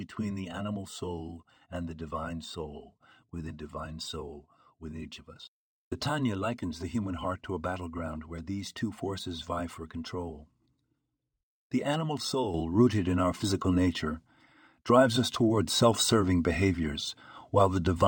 between the animal soul and the divine soul, within divine soul within each of us. The Tanya likens the human heart to a battleground where these two forces vie for control. The animal soul, rooted in our physical nature, drives us toward self serving behaviors, while the divine